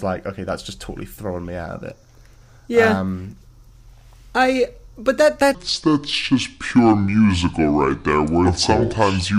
like, okay, that's just totally throwing me out of it. Yeah. Um, I but that that's that's just pure musical right there where sometimes